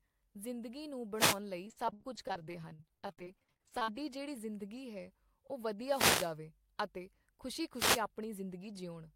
ਜ਼ਿੰਦਗੀ ਨੂੰ ਬਣਾਉਣ ਲਈ ਸਭ ਕੁਛ ਕਰਦੇ ਹਨ ਅਤੇ ਸਾਡੀ ਜਿਹੜੀ ਜ਼ਿੰਦਗੀ ਹੈ ਉਹ ਵਧੀਆ ਹੋ ਜਾਵੇ ਅਤੇ ਖੁਸ਼ੀ ਖੁਸ਼ੀ ਆਪਣੀ ਜ਼ਿੰਦਗੀ ਜਿਊਣ